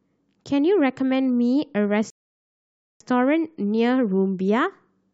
can you recommend me a restaurant near Rumbia